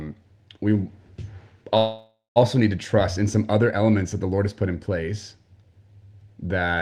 we also need to trust in some other elements that the Lord has put in place that